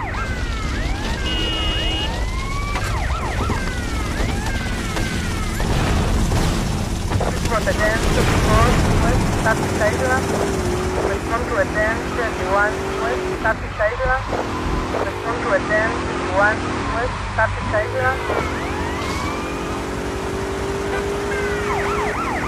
advance 24 west, traffic sidewalk. Respond to advance 21 west, traffic sidewalk. Respond to advance 21 west, traffic sidewalk.